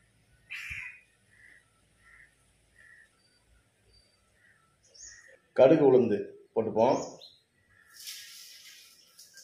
கடுகு உளுந்து போட்டுப்போம்